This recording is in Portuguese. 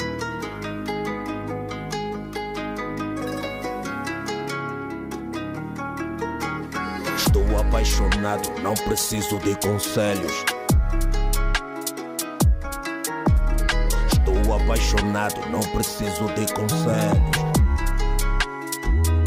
Estou apaixonado, não preciso de conselhos. Estou apaixonado, não preciso de conselhos.